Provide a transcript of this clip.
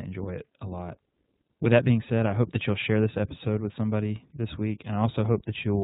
to enjoy it a lot. With that being said, I hope that you'll share this episode with somebody this week. And I also hope that you'll